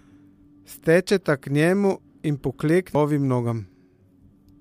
Stečeta k njemu in poklekneta njegovim nogam.